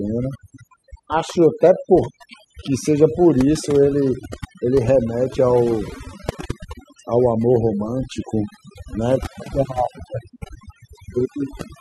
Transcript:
violino. Acho até por, que seja por isso ele, ele remete ao, ao amor romântico, né? Ele,